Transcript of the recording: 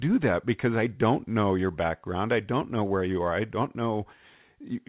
do that because I don't know your background. I don't know where you are. I don't know.